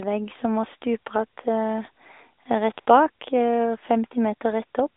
som var stupbratt rett bak, femti meter rett opp.